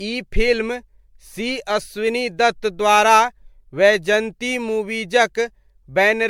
ई film C. Ashwini Dutt द्वारा वैजयन्ती मूवीजक बैनरक